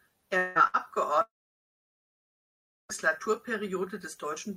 Er war Abgeordneter Legislaturperiode des Deutschen